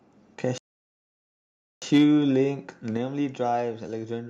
Cashew LINK Namly Drive Alexandra